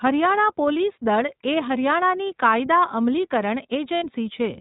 Haryana police દળ એ હરિયાણાની કાયદા અમલીકરણ એજન્સી છે.